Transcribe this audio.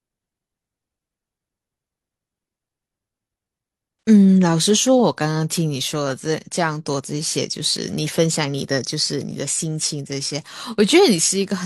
嗯，老实说，我刚刚听你说了这这样多这些，就是你分享你的，就是你的心情这些，我觉得你是一个很